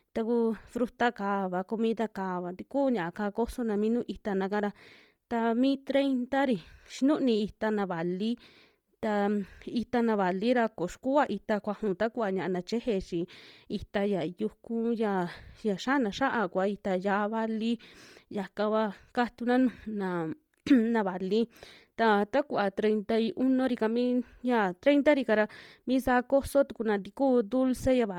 Takuu fruta'kava a comida'kava tikuu ña'a kosona mi nuu itana'ka ra tami treinta'ri xinuni itana vali tan, itana vali ra ko xikua ita kuaju takuva yaana cheje chi ita ya yuku, yaa ya yiana xa'a kua itaa ya'a vali yaka vua katuna nuju naa na vali ta takuva treinta y uno'ri ka, mii ya treinta'ri kara misaa koso tukuna tikuu dulce ya